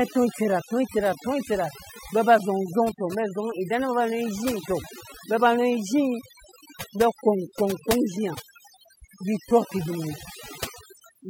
ka tɔtserha tɔtserha mbi ba zing zɔng to mini azɔng idang mbi ba roi ilhi toh mbi ba rɔi izhi mbi akɔng kɔng kɔng izhi ha ngge itɔ utubin ngɔ